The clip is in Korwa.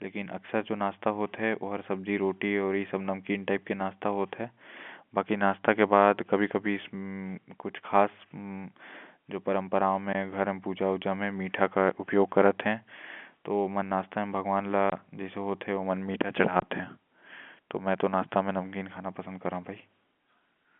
हो गाइस।